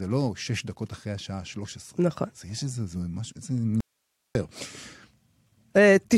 לא שש דקות אחרי השעה ה-13. נכון. זה יש איזה, זה משהו, זה מין אחר. Uh,